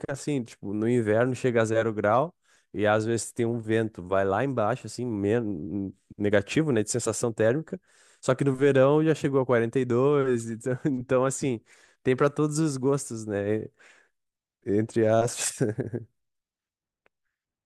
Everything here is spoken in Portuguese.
assim, tipo, no inverno chega a zero grau e às vezes tem um vento, vai lá embaixo, assim, men- negativo, né, de sensação térmica. Só que no verão já chegou a 42, então, então assim, tem para todos os gostos, né? Entre aspas.